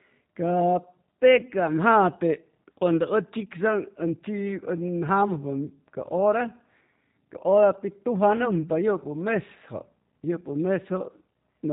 Ca pecam jate cuando ʉ chiczaŋ ʉn chi ʉn amʉjwam ca hora ca hora pi tujanʉmpa yʉpʉ mesjʉ yʉpʉ mesjʉ